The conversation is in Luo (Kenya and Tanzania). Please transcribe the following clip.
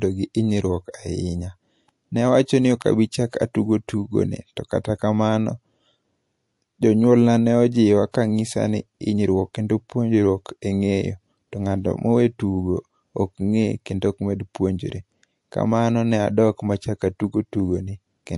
gi hinyruok ahinya. Ne awacho ni okabichak atug tugoni, to kata kamano, jonyuol na ne ojiwa, kanyisa ni hinyruor kendo puonjruok e ngéyo. To ngáto mowe tugo, ok ngé kendo okmed puonjore. Kamano ne adok ma achak atugo tugoni.